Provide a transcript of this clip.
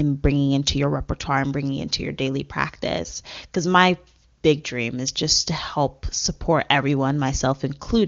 in bringing into your repertoire and bringing into your daily practice. Because my big dream is just to help support everyone, myself included,